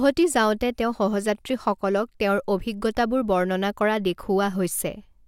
উভতি যাওঁতে তেওঁ সহযাত্ৰীসকলক তেওঁৰ অভিজ্ঞতাবোৰ বৰ্ণনা কৰা দেখুওৱা হৈছে।